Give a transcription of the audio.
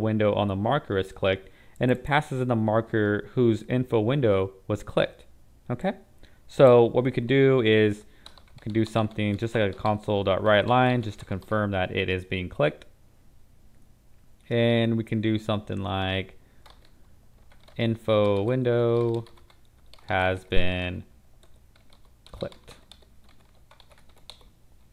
window on the marker is clicked and it passes in the marker whose info window was clicked. Okay. So what we could do is we can do something just like a console.write line just to confirm that it is being clicked. And we can do something like info window has been clicked.